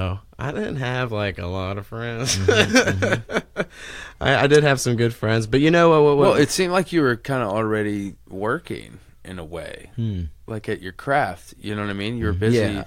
I didn't have like a lot of friends. mm-hmm. I, I, did have some good friends, but you know what? what, what well, it seemed like you were kind of already working in a way, hmm. like at your craft. You know what I mean? You were mm-hmm. busy. Yeah.